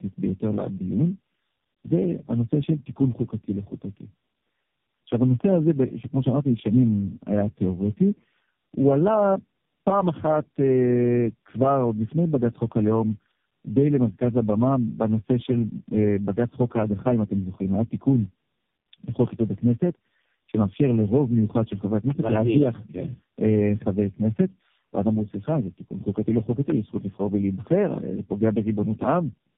ביותר לדיון, זה הנושא של תיקון חוקתי לא חוקתי. עכשיו, הנושא הזה, שכמו שאמרתי, שנים היה תיאורטי, הוא עלה פעם אחת אה, כבר, עוד לפני בג"ץ חוק הלאום, די למרכז הבמה בנושא של אה, בג"ץ חוק ההדחה, אם אתם זוכרים, היה תיקון לחוק יסוד הכנסת, שמאפשר לרוב מיוחד של חברי הכנסת להדיח כן. אה, חבר כנסת. ואז אמרו, סליחה, זה תיקון חוקתי לא חוקתי, יש זכות לבחור ולהיבחר, אה, זה פוגע בריבונות העם.